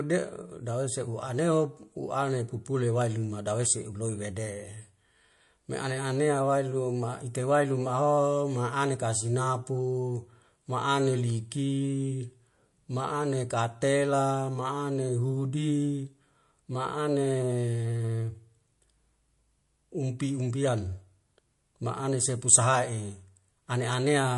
dawese uaneo uane pupule wiluma dawese uloiwede, me ane anea wailuma ite wailuma aho ma ane kasinapu, ma ane liki, ma ane katela, ma ane hudiy, ma ane umpi umpian ma ane sepu sha'i ane ane